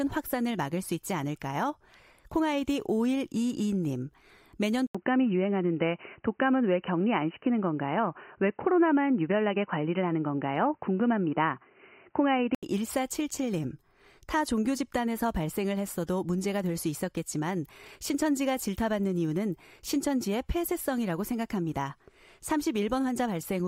큰 확산을 막을 수 있지 않을까요? 콩아이디 5122님. 매년 독감이 유행하는데 독감은 왜 격리 안 시키는 건가요? 왜 코로나만 유별나게 관리를 하는 건가요? 궁금합니다. 콩아이디 1477님. 타 종교 집단에서 발생을 했어도 문제가 될 수 있었겠지만 신천지가 질타받는 이유는 신천지의 폐쇄성이라고 생각합니다. 31번 환자 발생